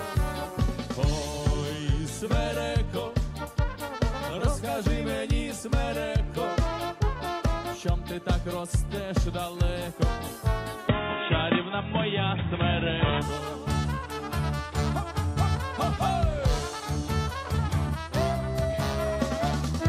ой, смереко, розкажи мені, смереко чом ти так ростеш далеко, чарівна моя смереко.